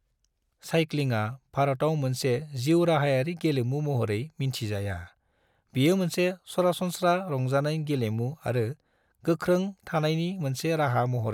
साइक्लिङा भारताव मोनसे जिउराहायारि गेलेमु महरै मिन्थि जाया, बेयो मोनसे सरासनस्रा रंजानाय गेलेमु आरो गोख्रों थानायनि मोनसे राहा महरै